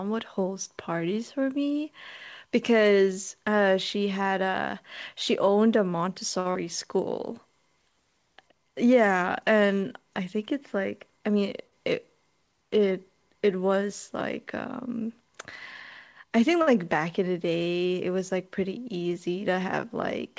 would host parties for me because uh she had a she owned a Montessori school. Yeah, and I think it's like I mean it it it was like um I think like back in the day it was like pretty easy to have like